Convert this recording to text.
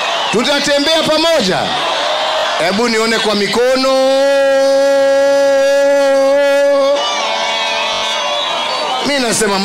tutatembea pamoja hebu nione kwa mikono mi nasema